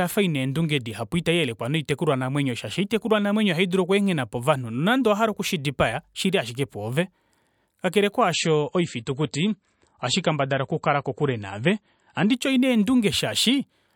oyafa ina eendunge dihapu ita iyelekwa noitekulwa namwenyo, shaashi oitekulwa namwenyo oha idulu okweenghena povanhu nande owa hala oku shidipaya oshili ashike pwoove kakele kaasho oshifitukuti oha shikendabala oku kala kokule naave ohanditi oina eendunge shaashi